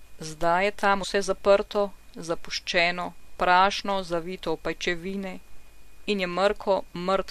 Zdaj je tam vse zaprto, zapuščeno, prašno, zavito v pajčevine, in je mrko,